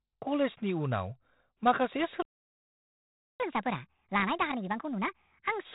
कलेजनि उनाव माखासे सोलोंसाफोरा लानाय दाहारनि बिबांखौ नुना आं